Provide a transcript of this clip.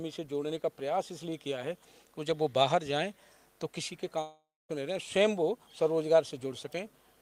से जोड़ने का प्रयास इसलिए किया है कि जब वो बाहर जाएं तो किसी के काम नहीं रहें स्वयं वो स्वरोजगार से जुड़ सकें